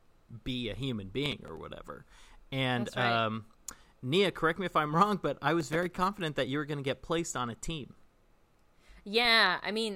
be a human being or whatever. And right. um, Nia, correct me if I'm wrong, but I was very confident that you were going to get placed on a team. Yeah, I mean,